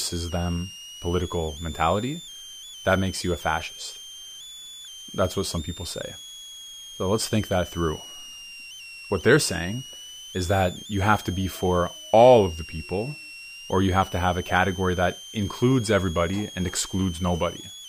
versus them political mentality, that makes you a fascist. That's what some people say. So let's think that through. What they're saying is that you have to be for all of the people or you have to have a category that includes everybody and excludes nobody.